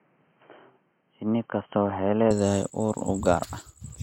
Shinni kastaa waxay leedahay ur u gaar ah.